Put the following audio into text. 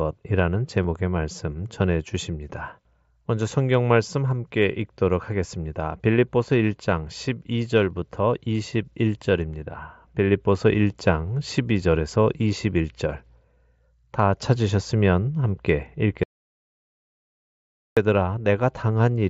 것이라는 제목의 말씀 전해 주십니다. 먼저 성경 말씀 함께 읽도록 하겠습니다. 빌립보서 1장 12절부터 21절입니다. 빌립보서 1장 12절에서 21절 다 찾으셨으면 함께 읽겠습니다. 형제들아 내가 당한